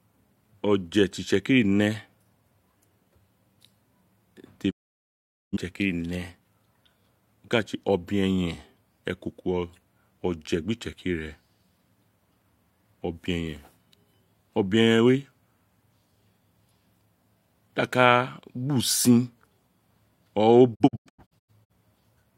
oje ti itsekiri ne itsekiri ne ka tsi obeyen ekoko oje gbi itsekiri ren obe yen obeyen we da ka gbi usin o obobo